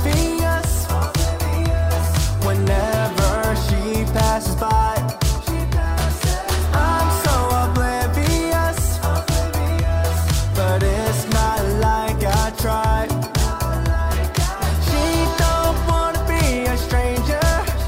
It's not like I tried She don't wanna be a stranger